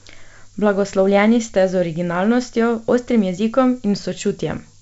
Blagoslovljeni ste z originalnostjo, ostrim jezikom in sočutjem.